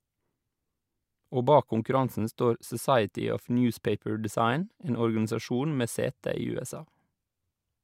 Og bak konkurransen står Society of Newspaper Design, en organisasjon med sete i USA.